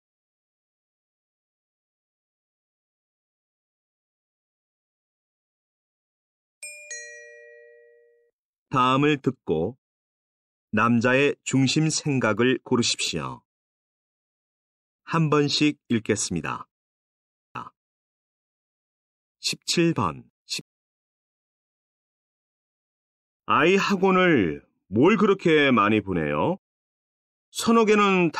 다음을 듣고 남자의 중심 생각을 고르십시오. 한 번씩 읽겠습니다. 17번 아이 학원을 뭘 그렇게 많이 보내요? 서너 개는